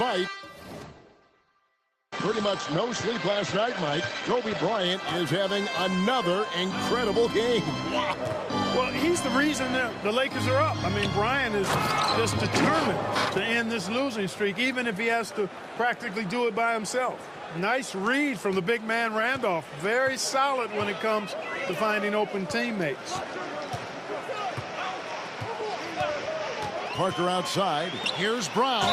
pretty much no sleep last night, Mike, Kobe Bryant is having another incredible game. Well, he's the reason that the Lakers are up. I mean, Bryant is just determined to end this losing streak, even if he has to practically do it by himself. Nice read from the big man Randolph. Very solid when it comes to finding open teammates. Parker outside. Here's Brown.